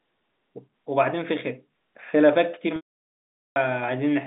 وبعدين في خ- خلافات كتير فعايزين